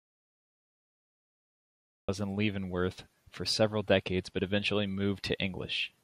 was in Leavenworth for several decades but eventually moved to English.